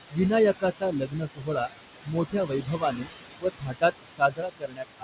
विनायकाचा लग्नसोहळा, मोठ्य़ा वैभवाने व थाटात साजरा करण्यात आला.